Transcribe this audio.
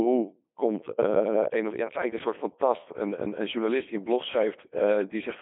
Hoe komt een of... Ja, het is eigenlijk een soort van tast. Een, een, een journalist die een blog schrijft, die zegt